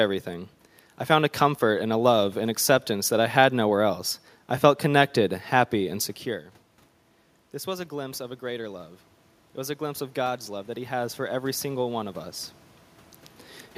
everything. I found a comfort and a love and acceptance that I had nowhere else. I felt connected, happy, and secure. This was a glimpse of a greater love. It was a glimpse of God's love that He has for every single one of us.